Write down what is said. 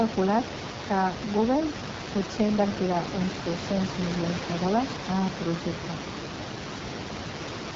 calculat que Google potser invertirà uns dos-cents milions de dòlars en el projecte.